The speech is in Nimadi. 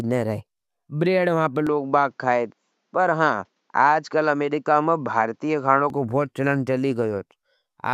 न रहे। ब्रेड वहाँ पर लोगबाग खाईत, पर हाँ, आजकल अमेरिका में भारतीय खानो को बहुत चलन चली गयोगए।